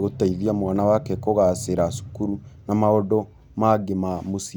gũteithia mwana wake kũgaacĩra cukuru na maũndũ mangĩ ma mũciari.